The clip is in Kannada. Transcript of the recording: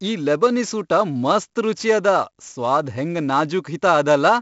ಈ ಲೆಬನೀಸ್ ಊಟ ಮಸ್ತ್ ರುಚಿ ಅದ, ಸ್ವಾದ್ ಹೆಂಗ ನಾಜೂಕ್ ಹಿತಾ ಅದಲಾ.